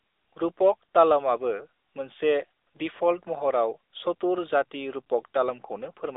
रूपक तालमआबो मोनसे डिफ़ॉल्ट महराव चतुर-जाति रूपक तालमखौनो